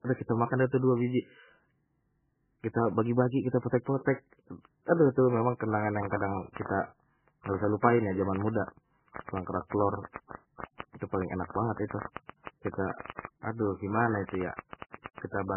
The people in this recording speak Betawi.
udah kita makan dah tu dua biji kita bagi-bagi kita potek-potek, aduh tuh memang kenangan yang kadang kita nggak usah lupain aja jangan muda, makan kerak telor dah paling enak banget itu, kita aduh gimana itu ya kita